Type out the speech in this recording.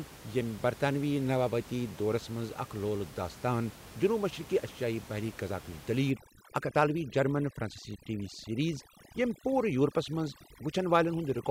ییٚمۍ برطانوی نوآبادیاتی دورس منٛز اکھ لولہٕ داستان جنوب مشرقی ایشیٲیی بحری قزاقٕچ دلیٖل، اکھ اطالوی جرمن فرانسیسی ٹی وی سیریز ییٚمۍ پورٕ یورپس منٛز وٕچھن والٮ۪ن ہُنٛد رِیکارڈ